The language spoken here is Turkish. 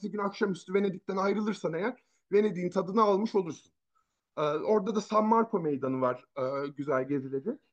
gün akşamüstü Venedik'ten ayrılırsan eğer Venedik'in tadını almış olursun. Ee, orada da San Marco Meydanı var ee, güzel gezilecek.